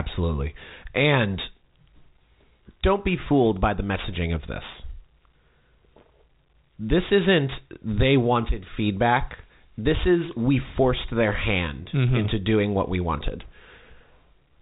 Absolutely. And don't be fooled by the messaging of this. This isn't they wanted feedback. This is we forced their hand mm-hmm. into doing what we wanted